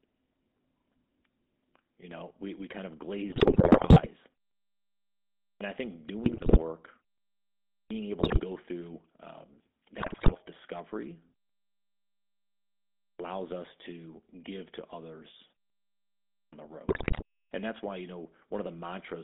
You know, we, we kind of glazed over our eyes. And I think doing the work, being able to go through um, that self discovery allows us to give to others the road. And that's why, you know, one of the mantras